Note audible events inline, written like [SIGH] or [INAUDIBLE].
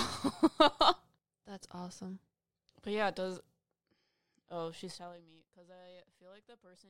[LAUGHS] that's awesome. But yeah, does Oh, she's telling me because I feel like the person